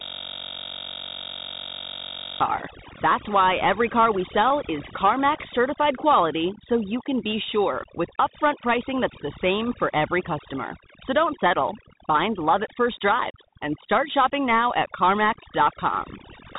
car. That's why every car we sell is CarMax certified quality so you can be sure with upfront pricing that's the same for every customer. So don't settle. Find love at first drive and start shopping now at CarMax.com.